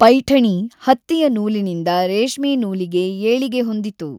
ಪೈಠಣಿ ಹತ್ತಿಯ ನೂಲಿನಿಂದ ರೇಷ್ಮೆ ನೂಲಿಗೆ ಏಳಿಗೆ ಹೊಂದಿತು.